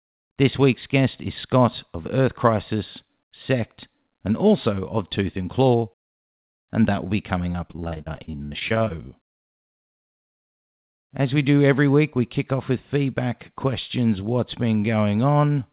This week's guest is Scott of Earth Crisis, Sect, and also of Tooth and Claw, and that will be coming up later in the show. As we do every week, we kick off with feedback, questions, what's been going on.